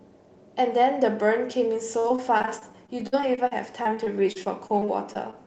and then the burn came in so fast you don't even have time to reach for cold water